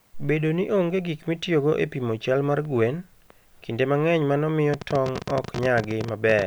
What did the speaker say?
Bedo ni onge gik mitiyogo e pimo chal mar gwen, kinde mang'eny mano miyo tong' ok nyagi maber.